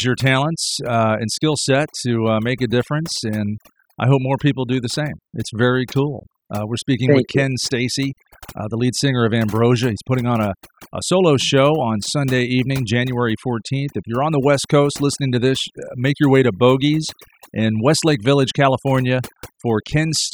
your talents uh, and skill set to uh, make a difference. And I hope more people do the same. It's very cool. Uh, we're speaking Thank with you. Ken Stacey, uh, the lead singer of Ambrosia. He's putting on a, a, solo show on Sunday evening, January 14th. If you're on the West Coast listening to this, uh, make your way to Bogies in Westlake Village, California, for Ken